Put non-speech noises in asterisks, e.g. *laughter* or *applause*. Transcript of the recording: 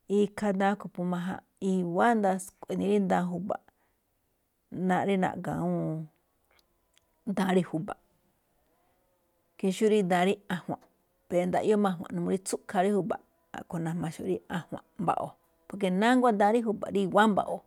ikhaa daan rúꞌkhue̱n phú máján. I̱wa̱á ndasko̱ꞌ rí daan ju̱ba̱ꞌ, ná rí naꞌga̱ awúun daan rí ju̱ba̱ꞌ *noise* ke xó rí daan ajua̱nꞌ, ndaꞌyóo máꞌ daan rí ajua̱nꞌ, n *hesitation* uu rí tsúꞌkhaa rí ju̱ba̱ꞌ. A̱ꞌkhue̱n najmaxo̱ꞌ rí ajua̱nꞌ mba̱ꞌo̱. *noise* porke nánguá daan rí ju̱ba̱ꞌ rí i̱wa̱á mba̱ꞌo̱,